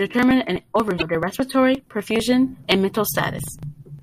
determined an overview of their respiratory, perfusion, and mental status.